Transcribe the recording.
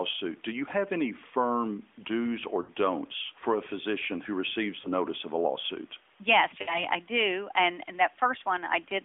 lawsuit. Do you have any firm do's or don'ts for a physician who receives notice of a lawsuit? Yes, Jay, I do. And, and that first one I did